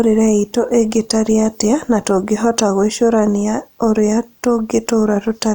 itũ ĩngĩtarie atĩa na tũngĩhota gwĩcorania ũrĩa tũngĩtora tũtarĩ